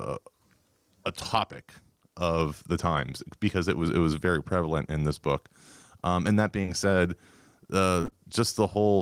a topic of the times because it was it was very prevalent in this book. Um, and that being said, uh, just the whole